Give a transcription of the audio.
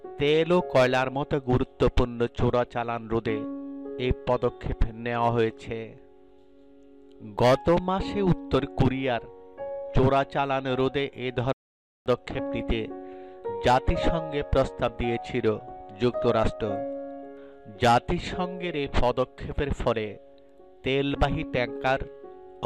তেল ও কয়লার মতো গুরুত্বপূর্ণ চোরাচালান রোধে এই পদক্ষেপ নেওয়া হয়েছে গত মাসে উত্তর কোরিয়ার চোরাচালান রোধে এ ধরনের পদক্ষেপ নিতে জাতিসংঘে প্রস্তাব দিয়েছিল যুক্তরাষ্ট্র জাতিসংঘের এই পদক্ষেপের ফলে তেলবাহী ট্যাঙ্কার